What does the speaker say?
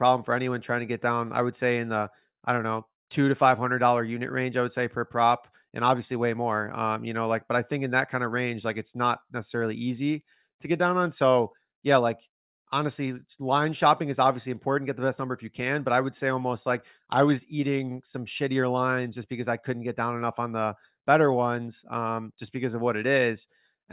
problem for anyone trying to get down. I would say in the I don't know two to five hundred dollar unit range, I would say per prop, and obviously way more. Um, you know, like, but I think in that kind of range, like it's not necessarily easy to get down on. So yeah, like honestly, line shopping is obviously important. Get the best number if you can, but I would say almost like I was eating some shittier lines just because I couldn't get down enough on the better ones, um, just because of what it is.